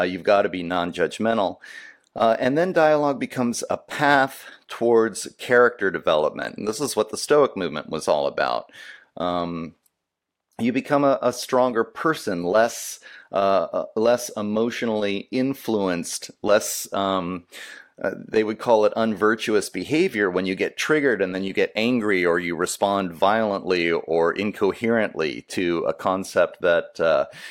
Uh, you've got to be non judgmental. Uh, and then dialogue becomes a path towards character development. And this is what the Stoic movement was all about. Um, you become a, a, stronger person, less uh, uh, less emotionally influenced, less. Um, uh, they would call it unvirtuous behavior when you get triggered and then you get angry or you respond violently or incoherently to a concept that uh,